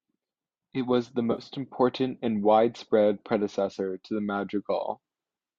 It was the most important and widespread predecessor to the madrigal.